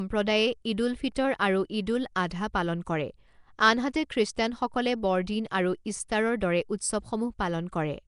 সম্প্ৰদায়ে ঈদ উল ফিতৰ আৰু ঈদ উল আধা পালন কৰে আনহাতে খ্ৰীষ্টানসকলে বৰদিন আৰু ঈষ্টাৰৰ দৰে উৎসৱসমূহ পালন কৰে।